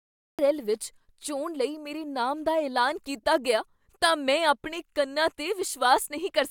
PRL. ਵਿੱਚ ਚੋਣ ਲਈ ਮੇਰੇ ਨਾਮ ਦਾ ਐਲਾਨ ਕੀਤਾ ਗਿਆ ਤਾਂ ਮੈਂ ਆਪਣੇ ਕੰਨਾਂ 'ਤੇ ਵਿਸ਼ਵਾਸ ਨਹੀਂ ਕਰ